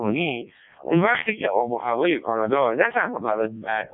کنی اون وقتی که آب و هوای کانادا نه تنها برات بد